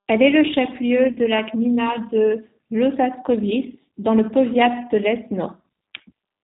Elle est le chef-lieu de la gmina de Włoszakowice, dans le powiat de Leszno.